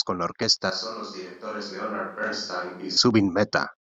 con la orquesta son los directores Leonard Bernstein y Zubin Mehta.